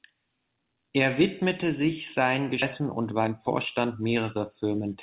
Er widmete sich seinen Interessen und war im Vorstand mehrerer Firmen